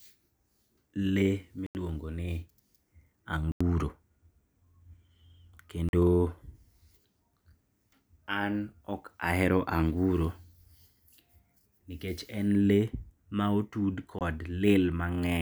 lee miluongoni anguro, kendo an okahero anguro, nikech en lee maotud kod lil mang'eny,